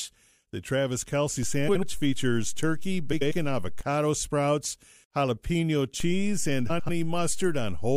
The Travis Kelce sandwich features turkey, bacon, avocado sprouts, jalapeno cheese, and honey mustard on whole